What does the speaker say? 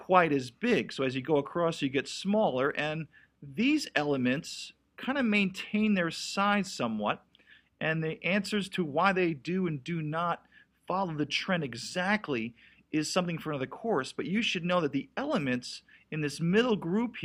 quite as big. So as you go across, you get smaller, and these elements kind of maintain their size somewhat, and the answers to why they do and do not follow the trend exactly is something for another course, but you should know that the elements in this middle group